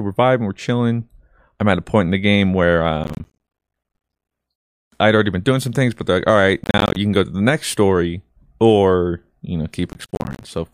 We're vibing. We're chilling. I'm at a point in the game where um, I'd already been doing some things, but they're like, all right, now you can go to the next story or you know keep exploring. So of